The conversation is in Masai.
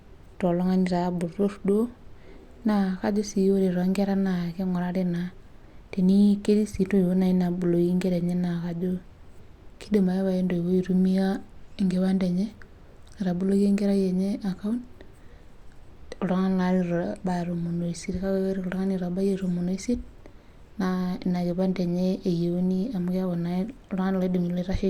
toltung'ani taa botor duo, naa kajo si ore tonkera na king'urari naa ketii si ntoiwuo naboloki inkera enye na kajo kidim ake pae entoiwuoi aitumia enkipande enye, ataboloki enkerai enye akaunt, oltung'ani litu itabaya tomon oisiet. Kake ore oltung'ani oitabayie tomon oisiet, naa ina kipande enye eyieuni amu keeku naa oltung'ani loidim ilo aitasheki